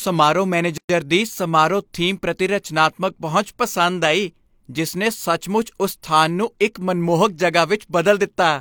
ਸਮਾਰੋਹ ਮੈਨੇਜਰ ਦੀ ਸਮਾਰੋਹ ਥੀਮ ਪ੍ਰਤੀ ਰਚਨਾਤਮਕ ਪਹੁੰਚ ਪਸੰਦ ਆਈ, ਜਿਸ ਨੇ ਸੱਚਮੁੱਚ ਉਸ ਸਥਾਨ ਨੂੰ ਇੱਕ ਮਨਮੋਹਕ ਜਗ੍ਹਾ ਵਿੱਚ ਬਦਲ ਦਿੱਤਾ।